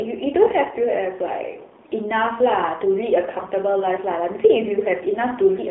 you you do have to have like enough lah to lead a comfortable life lah like maybe if you have enough to lead